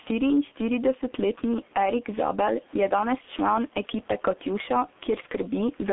Štiriinštiridesetletni Erik Zabel je danes član ekipe Katjuša, kjer skrbi